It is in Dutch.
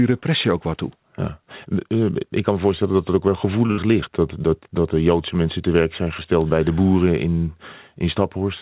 die repressie ook wat toe. Ja. Ik kan me voorstellen dat het ook wel gevoelig ligt. Dat, dat, dat de Joodse mensen te werk zijn gesteld bij de boeren in, in Staphorst.